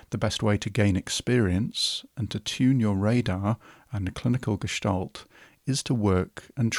The best way to gain experience and to tune your radar and clinical gestalt is to work and